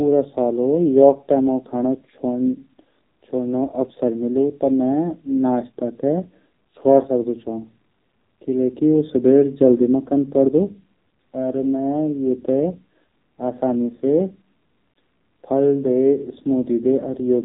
पूरा सालो एक टाइम कू खांणू अवसर मिलदो त मै नाश्ता थै छोड सकदू छौः। किलेकी ऊ सुबेर जल्दी मा कन पुडदू त मै ये थे फल दे स्मूदी